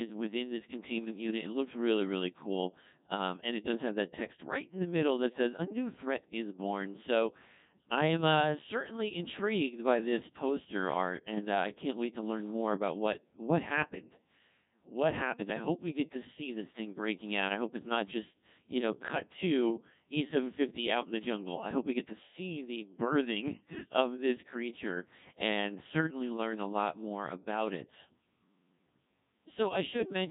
is within this containment unit. It looks really, really cool. Um, and it does have that text right in the middle that says, A new threat is born. So I am uh, certainly intrigued by this poster art, and uh, I can't wait to learn more about what what happened what happened? I hope we get to see this thing breaking out. I hope it's not just, you know, cut to E750 out in the jungle. I hope we get to see the birthing of this creature and certainly learn a lot more about it. So I should